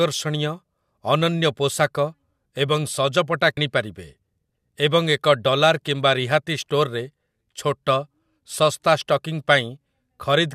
ଆକର୍ଷଣୀୟ, ଅନନ୍ୟ ପୋଷାକ ଏବଂ ସଜପଟା କିଣିପାରିବେ, ଏବଂ ଏକ ଡଲାର୍ କିମ୍ବା ରିହାତି ଷ୍ଟୋର୍‌ରେ ଛୋଟ, ଶସ୍ତା ଷ୍ଟକିଂ ପାଇଁ ଖରିଦ